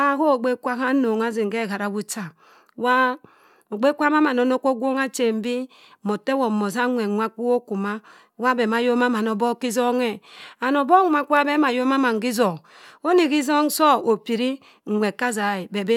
kwobha ho ogbe kwa ham nnongha assim khe ehara gwu cham ham agbe kwa mamann ono bembo okwo gwongha achen bii mo tewort mo ossa nwet nwa kwo okwu ma. Waa beh ma ayoma mann obok khisonghe. And obok nwoma kwu iwa beh amaa yoma mann khi- itong. Oni khi itong sọh apiri, nwet ka aza e. Beh